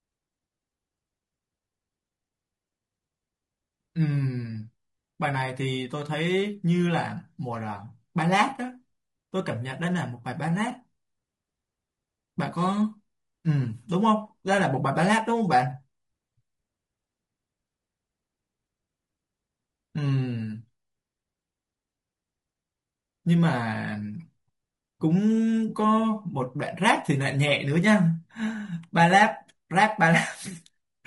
Ừm, bài này thì tôi thấy như là một là ballad đó tôi cảm nhận đây là một bài ballad bạn có ừm, đúng không đây là một bài ballad đúng không bạn Ừm, nhưng mà cũng có một đoạn rap thì lại nhẹ nữa nha ballad rap ballad